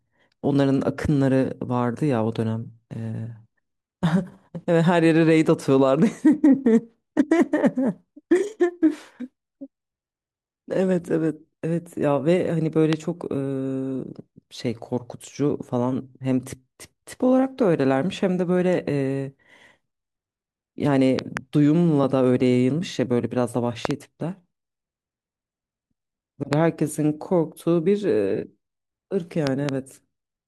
onların akınları vardı ya o dönem. Evet, her yere raid atıyorlardı. Evet evet evet ya ve hani böyle çok eee, şey korkutucu falan hem tip tip tip olarak da öylelermiş hem de böyle eee, yani duyumla da öyle yayılmış ya böyle biraz da vahşi tipler. Böyle herkesin korktuğu bir eee, ırk yani evet.